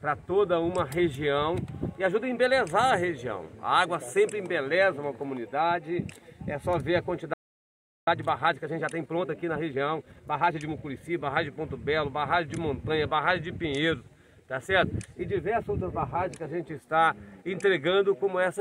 para toda uma região e ajuda a embelezar a região. A água sempre embeleza uma comunidade, é só ver a quantidade de barragens que a gente já tem pronta aqui na região. Barragem de Mucurici, barragem de Ponto Belo, barragem de Montanha, barragem de Pinheiros, tá certo? E diversas outras barragens que a gente está entregando como essa